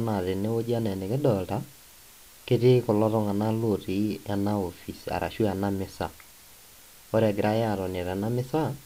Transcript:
tene wueji enaa enikidolita ketii kulo tunganak otii ena office arashu, ena misa. Ore egirae atoni tena misa